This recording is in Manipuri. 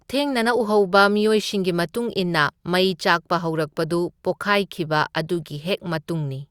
ꯍꯛꯊꯦꯡꯅꯅ ꯎꯍꯧꯕ ꯃꯤꯑꯣꯏꯁꯤꯡꯒꯤ ꯃꯇꯨꯡ ꯏꯟꯅ ꯃꯩ ꯆꯥꯛꯄ ꯍꯧꯔꯛꯄꯗꯨ ꯄꯣꯈꯥꯏꯈꯤꯕ ꯑꯗꯨꯒꯤ ꯍꯦꯛ ꯃꯇꯨꯡꯅꯤ꯫